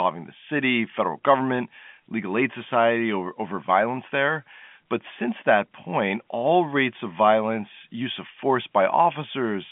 involving the city, federal government, legal aid society over, over violence there. But since that point, all rates of violence, use of force by officers,